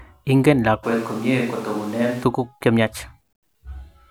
Inginet lakwet komyee kotogunen tuguuk chemyach